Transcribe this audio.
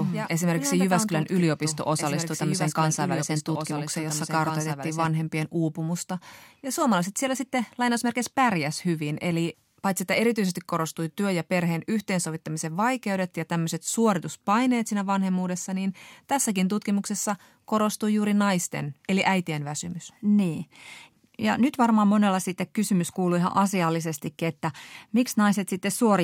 Mm. Ja kyllähän tätä on tutkittu. Esimerkiksi Jyväskylän yliopisto osallistui tämmöiseen kansainväliseen tutkimukseen, jossa kartoitettiin vanhempien uupumusta. Ja suomalaiset siellä sitten lainausmerkeissä pärjäs hyvin, eli paitsi että erityisesti korostui työ- ja perheen yhteensovittamisen vaikeudet ja tämmöiset suorituspaineet siinä vanhemmuudessa, niin tässäkin tutkimuksessa korostui juuri naisten, eli äitien väsymys. Niin. Ja nyt varmaan monella sitten kysymys kuuluu ihan asiallisestikin, että miksi naiset sitten suorittaa